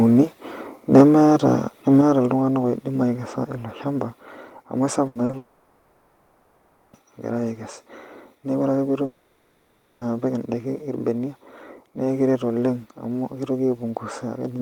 uni nemeeta ltunganak oidim aikesa iloshamba amu aisapuk egirai akes neaku ore ake piitum napik endaa irbeniak na ekiret oleng amu kitoki aipungusa sininye